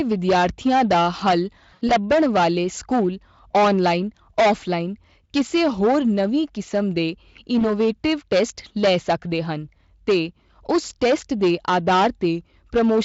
ਵਿਦਿਆਰਥੀਆਂ ਦਾ ਹੱਲ ਲੱਭਣ ਵਾਲੇ ਸਕੂਲ ਔਨਲਾਈਨ ਔਫ਼ਲਾਈਨ ਕਿਸੇ ਹੋਰ ਨਵੀਂ ਕਿਸਮ ਦੇ ਇਨੋਵੇਟਿਵ ਟੈਸਟ ਲੈ ਸਕਦੇ ਹਨ ਤੇ ਉਸ ਟੈਸਟ ਦੇ ਆਧਾਰ ਤੇ ਪ੍ਰੋਮੋਸ਼ਨ